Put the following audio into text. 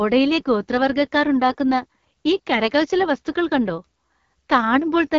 തോഡയിലെ ഗോത്രവർഗ്ഗക്കാർ ഉണ്ടാക്കുന്ന ഈ കരകൗശല വസ്തുക്കൾ കണ്ടോ? കാണുമ്പോൾ